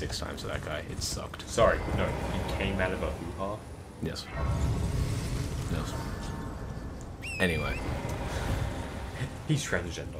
six times to that guy. It sucked. Sorry, no, he came out of a hoo ha. Yes. Yes. Anyway. He's transgender.